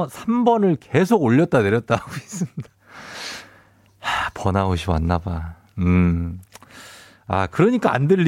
3번을 계속 올렸다 내렸다 하고 있습니다. 하, 번아웃이 왔나봐. 음. 아, 그러니까 안